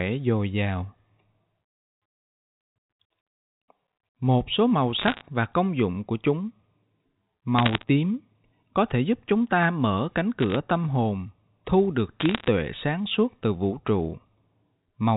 dồi dào một số màu sắc và công dụng của chúng màu tím có thể giúp chúng ta mở cánh cửa tâm hồn thu được trí tuệ sáng suốt từ vũ trụ màu